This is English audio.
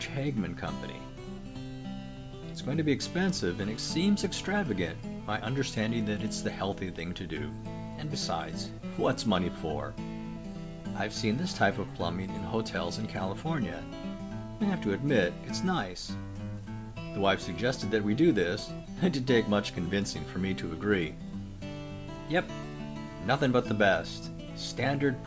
Hagman Company. It's going to be expensive and it seems extravagant, my understanding that it's the healthy thing to do. And besides, what's money for? I've seen this type of plumbing in hotels in California. I have to admit, it's nice. The wife suggested that we do this, and it did take much convincing for me to agree. Yep, nothing but the best. Standard